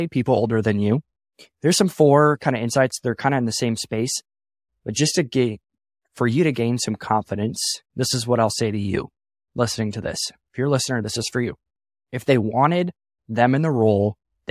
lead people older than you. There's some four kind of insights. They're kind of in the same space, but just to get for you to gain some confidence, this is what I'll say to you listening to this. If you're a listener, this is for you. If they wanted them in the role,